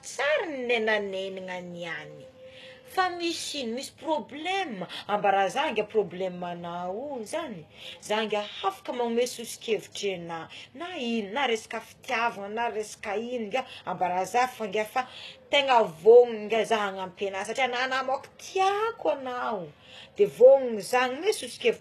tsary ninenanenana enao niagny fa misy ino misy problema ambara za ngia problemanao o zany zah ngia afaka manome sosokevitry ana na ino na resaka fitivana na resaka ino ngia ambara za fô ngia fa tenga vonona ngia za hanampy ana satria enao namako tiako anao de vonona za anome sosokevitry